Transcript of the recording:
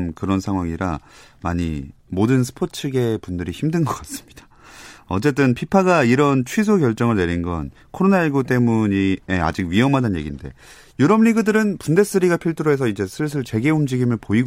그런 상황이라 많이 모든 스포츠계 분들이 힘든 것 같습니다. 어쨌든 피파가 이런 취소 결정을 내린 건 코로나19 때문이 예, 아직 위험하다는 얘기인데 유럽 리그들은 분데스리가 필두로 해서 이제 슬슬 재개 움직임을 보이고